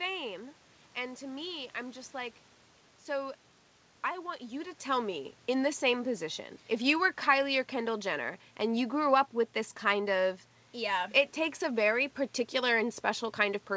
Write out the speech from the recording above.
fame. And to me, I'm just like so I want you to tell me in the same position. If you were Kylie or Kendall Jenner and you grew up with this kind of yeah. It takes a very particular and special kind of